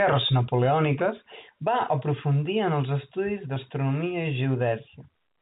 guerres napoleòniques va aprofundir en els estudis d'astronomia i geodèsia.